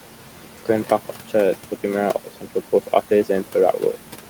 Grand Park Orchard Bukit Merah Central Post Office and Perak Road